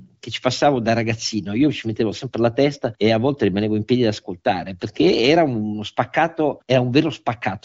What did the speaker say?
che ci passavo da ragazzino, io ci mettevo sempre la testa e a volte rimanevo in piedi ad ascoltare perché era uno spaccato, era un vero spaccato